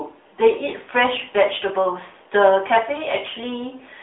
they eat fresh vegetables the cafe actually